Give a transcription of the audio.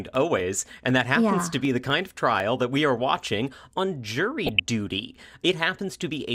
always. And that happens yeah. to be the kind of trial that we are watching on Jury Duty. It happens to be a